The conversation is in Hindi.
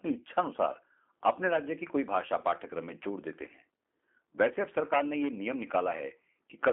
इच्छा अनुसार अपने राज्य की कोई भाषा पाठ्यक्रम में जोड़ देते हैं वैसे अब सरकार ने यह नियम निकाला है कि